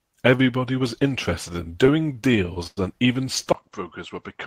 Everybody was interested in doing deals and even stockbrokers were becoming directors.